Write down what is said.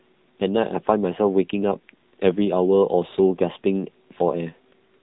at night I found myself waking up every hour or so gasping for air